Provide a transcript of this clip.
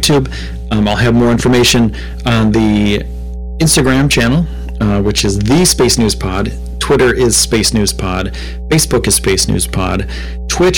YouTube. Um, I'll have more information on the Instagram channel, uh, which is the Space News Pod, Twitter is Space News Pod. Facebook is Space News Pod. Twitch